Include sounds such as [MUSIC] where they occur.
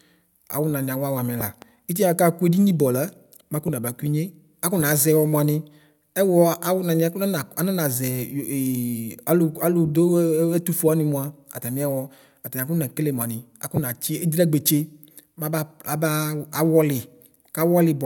awunami awu amɛla. Itiɛ bakakuédini bua la makonaba kuinye. Akɔnazewo muani. Ɛwɔ awunami ɛkunana ananaze yo [HESITATION] alu aludu etufua mua ataliewo. Ataniakone kelemuani afonatsi adilagbetse maba abaa awoli, kawole